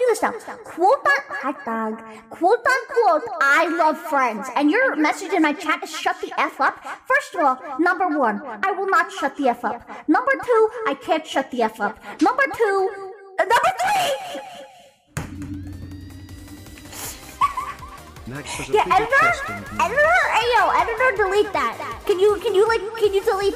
do this now. Quote unquote, quote unquote, I love friends. And your message in my chat is shut the F up. First of all, number one, I will not shut the F up. Number two, I can't shut the F up. Number two, yeah, editor, editor, ayo, editor, delete that. Can you, can you, like, can you delete